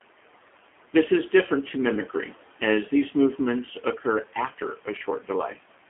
This is different to mimicry, as these movements occur after a short delay.